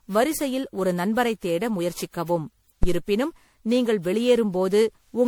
வரிசையில் ஒரு நண்பரைத் தேட முயற்சிக்கவும், இருப்பினும் நீங்கள் வெளியேறும்போது